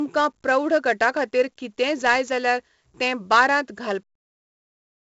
तुमकां प्रौढ गटा खातीर कितेंय जाय जाल्यार तें बारांत घालपाचो विचार करात.